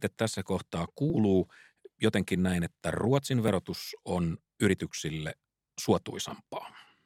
tässä kohtaa kuuluu, jotenkin näin, että Ruotsin verotus on yrityksille suotuisampaa?